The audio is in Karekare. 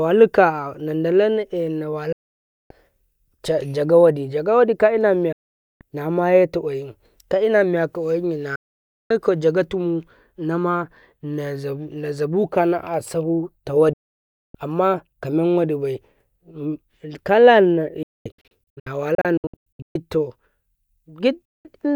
luka nandala nawala ko jaga waɗi jaga waɗi kaina miya na mayeta ƙwayin ka ina miya daneko ka ƙwayin na zabu kana asafu ta jagatumu waɗi amma kamen waɗi bai kalaye nawa lana gigittama